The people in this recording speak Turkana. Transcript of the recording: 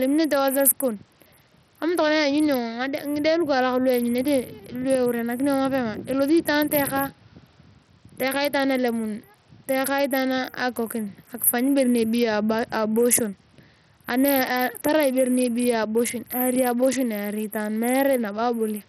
alemunete. Wasai kon kama torona lanyuni iyong agide ngade nakaalak nianyuhete lu eurianakinio mapema elosi taan teyaka taan akikokiri akifany ibore niebeyo